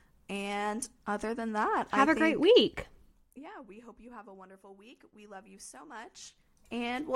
And other than that, have I a think, great week. Yeah, we hope you have a wonderful week. We love you so much. And we'll